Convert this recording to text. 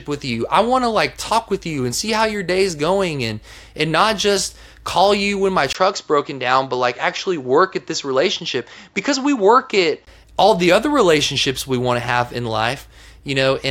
with you. I want to like talk with you and see how your day's going and and not just call you when my truck's broken down, but like actually work at this relationship because we work at all the other relationships we want to have in life, you know, and